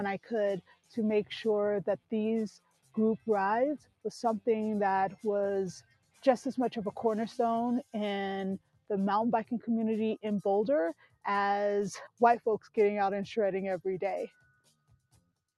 I could to make sure that these group rides was something that was just as much of a cornerstone in the mountain biking community in Boulder as white folks getting out and shredding every day.